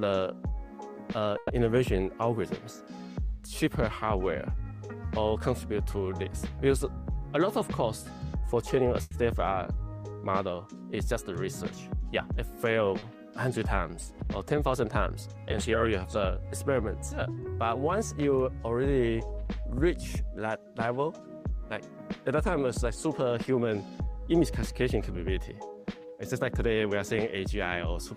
the uh, innovation algorithms, cheaper hardware, all contribute to this. Because a lot of cost for training a CIFAR model is just the research. Yeah, it failed 100 times or 10,000 times, and here you have the experiments. Yeah. But once you already reach that level, like at that time was like superhuman image classification capability. It's just like today we are saying AGI or